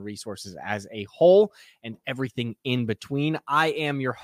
resources as a whole, and everything in between. I am your